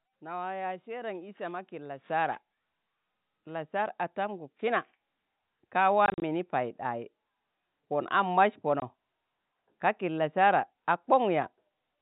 na waa yaaz seeranṇ i sama kin lasara, la'saar atamgu kina, ka waa mini paiɗai pọn aṇ maz pono ka kin la'saara a kong yaa?